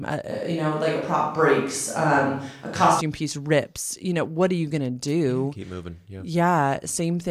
uh, uh, you know like a prop breaks um, a costume piece rips you know what are you gonna do keep moving yeah yeah same